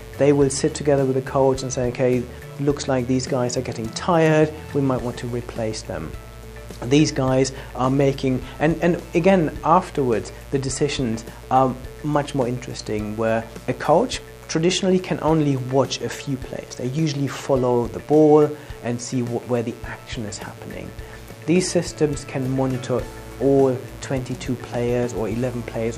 They will sit together with the coach and say, okay, looks like these guys are getting tired, we might want to replace them these guys are making and and again afterwards the decisions are much more interesting where a coach traditionally can only watch a few plays they usually follow the ball and see what, where the action is happening these systems can monitor all 22 players or 11 players